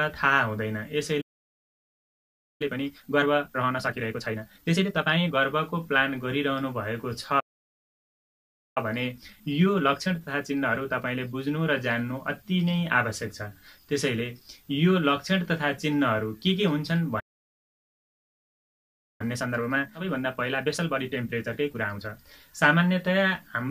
थाहा हुँदैन यसैले पनि गर्व रहन सकिरहेको छैन त्यसैले तपाईँ गर्वको प्लान गरिरहनु भएको छ भने यो लक्षण तथा चिन्हहरू तपाईँले बुझ्नु र जान्नु अति नै आवश्यक छ त्यसैले यो लक्षण तथा चिन्हहरू के के हुन्छन् भन्ने सन्दर्भमा सबैभन्दा पहिला बेसल बडी टेम्परेचरकै कुरा आउँछ सामान्यतया हाम्रो